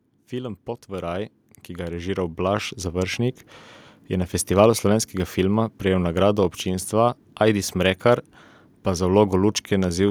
Film Pot v raj, ki ga je režiral Blaž Završnik, je na Festivalu slovenskega filma prejel nagrado občinstva, Ajdi Smrekar pa za vlogo Lučke naziv